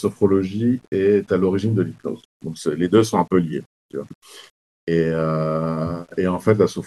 sophrologie est à l'origine de l'hypnose. Donc c'est- les deux sont un peu liés. tu vois. Et, euh, et en fait, la